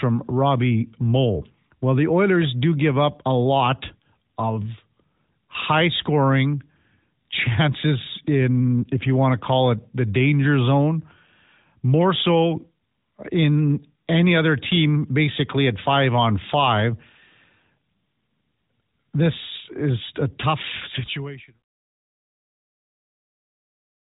from Robbie Mole. Well, the Oilers do give up a lot of high scoring chances in, if you want to call it the danger zone, more so in any other team, basically at five on five. This is a tough situation right now, and fans are